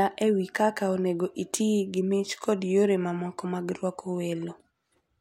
e wi kaka onego iti gi mich kod yore mamoko mag rwako welo.